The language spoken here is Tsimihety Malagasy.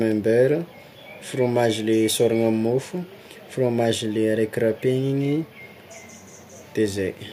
camember, fromage le sorana mofo, fromage le araiky rapegny igny de zay.